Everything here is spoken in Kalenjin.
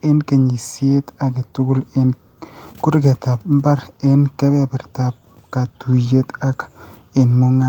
eng' kenyisiet age tugul eng' kurgetap mbar, eng' kebebertap katuiyet ak eng'